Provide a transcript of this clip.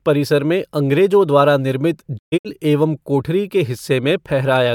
परिसर में अंग्रेजों द्वारा निर्मित जेल एवं कोठरी के हिस्से में फहराया